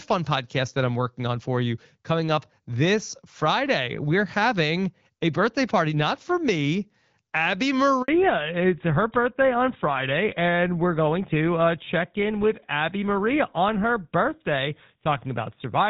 fun podcast that I'm working on for you coming up this Friday. We're having a birthday party, not for me Abi-Maria. It's her birthday on Friday, and we're going to uh, check in with Abi-Maria on her birthday, talking about Survivor.